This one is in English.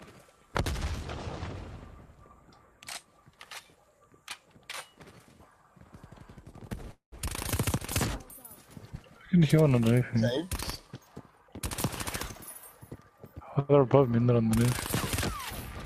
I can hear one underneath me. They're above me and they're underneath.